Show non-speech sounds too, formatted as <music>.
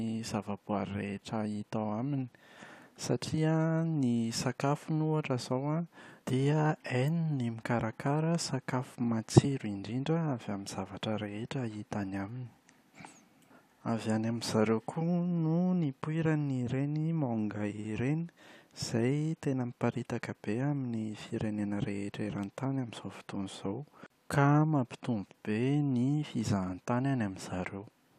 zava-boary rehetra hita ao aminy. Satria an ny <hesitation> sakafony ohatra izao an dia hainy ny mikarakara sakafo matsiro indrindra avy amin’ny zavatra rehetra hita any aminy. Avy any amin’izareo koa no nipoiran’ireny manga ireny izay tena miparitaka be amin’ny firenena rehetra eran-tany amin’izao fotoana izao, ka mampitombo be ny fizahan-tany any amin’izareo.